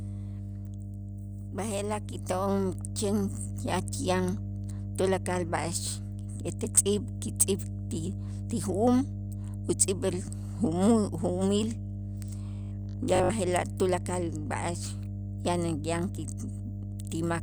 B'aje'laj kito'on chen jach yan tulakal b'a'ax ete tz'iib' kitz'iib' ti- ti ju'um utz'iib'el ju'umil ya b'aje'laj tulakal b'a'ax yani yan ki ti